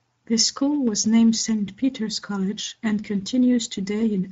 This school was named Saint Peter's College and continues today in